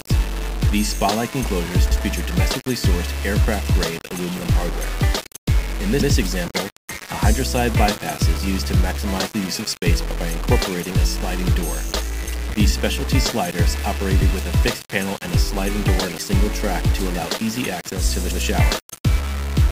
these spa-like enclosures feature domestically sourced aircraft-grade aluminum hardware. In this example, a Hydroslide bypass is used to maximize the use of space by incorporating a sliding door. These specialty sliders operate with a fixed panel and a sliding door in a single track to allow easy access to the shower.